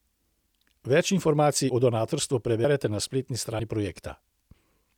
Več informacij o donatorstvu preberite na spletni strani projekta.